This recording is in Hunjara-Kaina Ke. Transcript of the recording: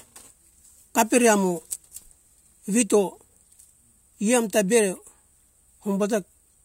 kapere amo vito e amta bero hombaja